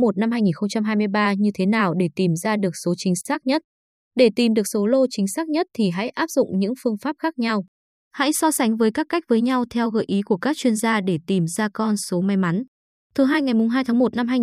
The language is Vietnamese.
1 năm 2023 như thế nào để tìm ra được số chính xác nhất? Để tìm được số lô chính xác nhất thì hãy áp dụng những phương pháp khác nhau. Hãy so sánh với các cách với nhau theo gợi ý của các chuyên gia để tìm ra con số may mắn. Thứ hai ngày 2 tháng 1 năm